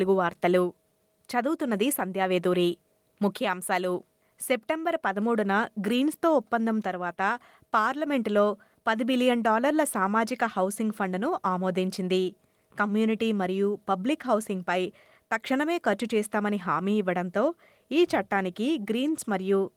తెలుగు వార్తలు చదువుతున్నది సంధ్యావేదూరి ముఖ్యాంశాలు సెప్టెంబర్ పదమూడున గ్రీన్స్తో ఒప్పందం తర్వాత పార్లమెంటులో పది బిలియన్ డాలర్ల సామాజిక హౌసింగ్ ఫండ్ను ఆమోదించింది కమ్యూనిటీ మరియు పబ్లిక్ హౌసింగ్పై తక్షణమే ఖర్చు చేస్తామని హామీ ఇవ్వడంతో ఈ చట్టానికి గ్రీన్స్ మరియు